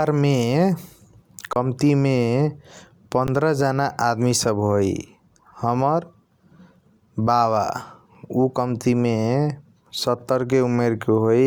मे कामती मे पन्द्र जाना आदमी सब होई हाम्रा बाबा उ कामती मे सतर के उमेर के होई